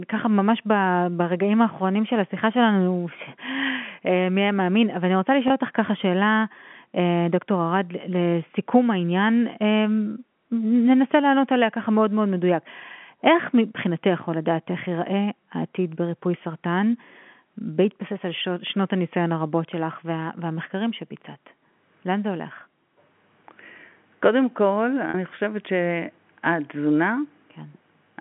ככה ממש ברגעים האחרונים של השיחה שלנו, אה, מי היה מאמין, אבל אני רוצה לשאול אותך ככה שאלה, אה, דוקטור ארד, לסיכום העניין. אמ, ננסה לענות עליה ככה מאוד מאוד מדויק. איך מבחינתך יכול לדעת איך ייראה העתיד בריפוי סרטן, בהתבסס על שנות הניסיון הרבות שלך וה, והמחקרים שביצעת? לאן זה הולך? קודם כל, אני חושבת שהתזונה כן.